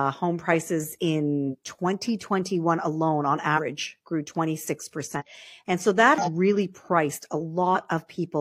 home prices in 2021 alone, on average, grew 26%. And so that really priced a lot of people